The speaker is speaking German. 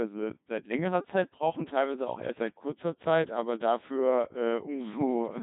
teilweise seit längerer Zeit brauchen, teilweise auch erst seit kurzer Zeit, aber dafür äh, umso,